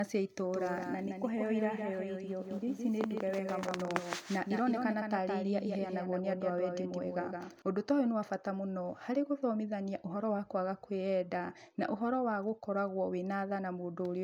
cia ĩtũra na nĩ kũheyo ĩraheyo irio. Irio ici nĩ nduge wega mũno na ĩronekana ta rĩ ĩria ĩheyanagwo nĩ andũ a wendi mwega. Ũndũ toyũ nĩ wa bata mũno harĩ gũthomithania ũhoro wa kwaga kwĩyenda na ũhoro wa gakoragwo wĩ na tha na mũndũ ũrĩa